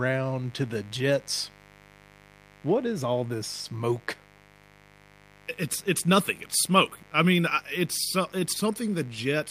Brown to the Jets. What is all this smoke? it's it's nothing. It's smoke. I mean, it's it's something the Jets